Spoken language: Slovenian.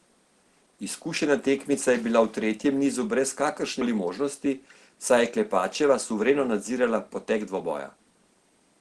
Izkušena tekmica je bila v tretjem nizu brez kakršnih koli možnosti, saj je Klepačeva suvereno nadzirala potek dvoboja.